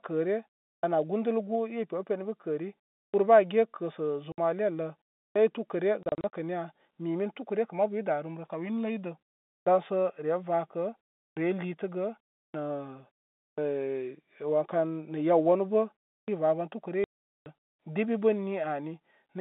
wokəre an na gundulu gu i pew pen bə kəri urbə a ge kə sə nə zumalelə se tukəne gam nəkə miya mimin tukərekə mabu ida rəmrə kaw nə i ləydə dangsə re vakə re litəgə na na yaw wanu bə i va vam tukəre dibi bə ən ni ani